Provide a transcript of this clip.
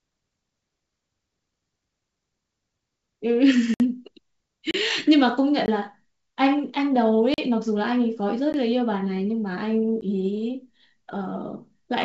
Ừ. nhưng mà công nhận là anh anh đầu ấy mặc dù là anh ấy có rất là yêu bà này nhưng mà anh ý ờ, lại